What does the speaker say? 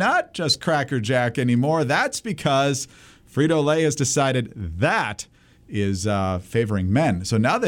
not just Cracker Jack anymore. That's because Frito Lay has decided that is uh, favoring men. So now they've